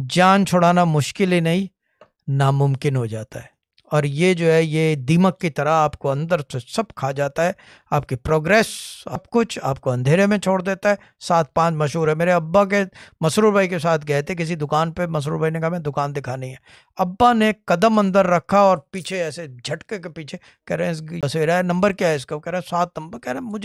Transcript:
जान छुड़ाना मुश्किल ही नहीं नामुमकिन हो जाता है और ये जो है ये दीमक की तरह आपको अंदर से सब खा जाता है आपकी प्रोग्रेस सब कुछ आपको अंधेरे में छोड़ देता है सात पांच मशहूर है मेरे अब्बा के मसरूर भाई के साथ गए थे किसी दुकान पे मसरूर भाई ने कहा मैं दुकान दिखानी है अब्बा ने कदम अंदर रखा और पीछे ऐसे झटके के पीछे कह रहे हैं बसेरा है नंबर क्या है इसका कह रहे हैं सात नंबर कह रहे हैं मुझे